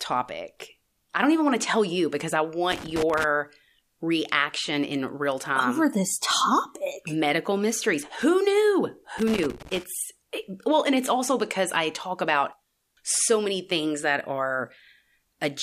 topic. I don't even want to tell you because I want your reaction in real time over this topic. Medical mysteries. Who knew? Who knew? It's it, well, and it's also because I talk about so many things that are